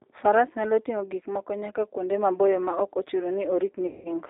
Faras nyalo ting'o gik moko nyaka kuonde maboyo maok ochuno ni orikni